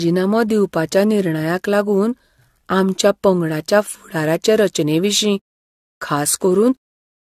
राजिनामो दिवपाच्या निर्णयाक लागून आमच्या पंगडाच्या फुडाराचे रचनेविशीं, खास करून